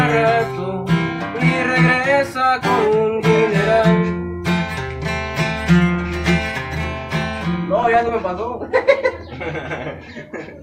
rato y regresa con ya me pasó.